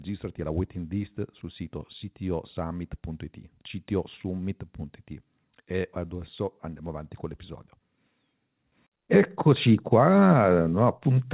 registrati alla waiting list sul sito ctosummit.it, ctosummit.it e adesso andiamo avanti con l'episodio. Eccoci qua, nuova puntata